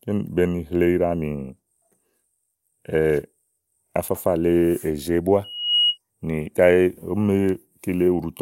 be ni hle iɖa nì afa lèe èze búá nì kayi òó mo kile ùɖùtɔ̀